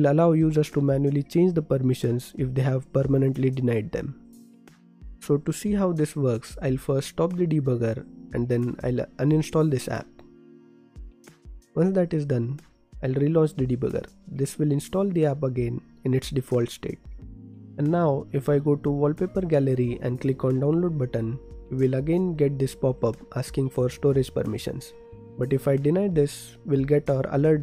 will allow users to manually change the permissions if they have permanently denied them. So to see how this works, I'll first stop the debugger and then I'll uninstall this app. Once that is done, I'll relaunch the debugger. This will install the app again in its default state. And now if I go to wallpaper gallery and click on download button, we will again get this pop-up asking for storage permissions. But if I deny this, we'll get our alert